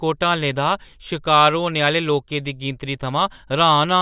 घोटालें दा शकार होने आह्‌ले लोकें दी गिनतरी थमां र्‌हान